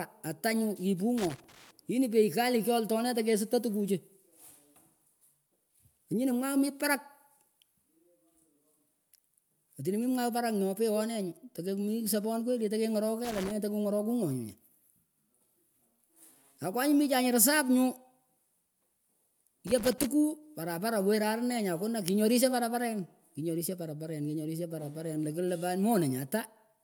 atanyuh ipuh ngoh hii ni bei kali kyoltoh nee tekestah tukuchuh anyinah mwagh mi parak atinah mih mwagh parak nooh kpeohnenyuh tekeh mih sapon kweli tekengorokoh keyh lenen tohku ngorokho ngo nyah akwanyih michah reserve nyu yapah tukuh paraparen kinyori sha paraparen kinyori sha parapara tekulah pat monah nyah atah.